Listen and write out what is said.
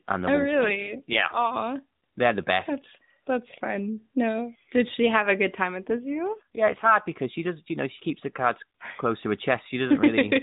and the oh, monkeys. Really? Yeah. Aww. They're the best. That's that's fun. No. Did she have a good time at the zoo? Yeah, it's hard because she does, you know, she keeps her cards close to her chest. She doesn't really,